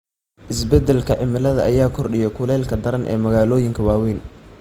Isbeddelka cimilada ayaa kordhiyay kuleylka daran ee magaalooyinka waaweyn.